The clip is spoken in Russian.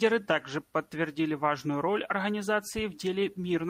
лидеры также подтвердили важную роль Организации в деле мирного